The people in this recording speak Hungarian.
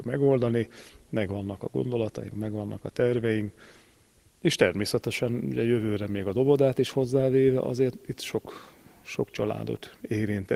megoldani. Megvannak a gondolataink, megvannak a terveink, és természetesen ugye jövőre még a dobodát is hozzávéve, azért itt sok, sok családot érint